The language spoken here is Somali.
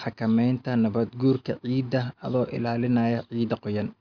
xakameynta nabaadguurka ciidda adoo ilaalinaya ciidda qoyan.